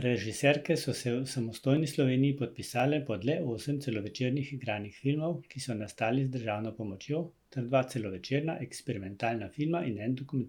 Režiserke so se v samostojni Sloveniji podpisale pod le osem celovečernih igranih filmov, ki so nastali z državno pomočjo, ter dva celovečerna eksperimentalna filma in en dokumentarni